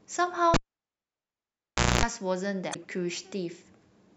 somehow just wasn't that lucrative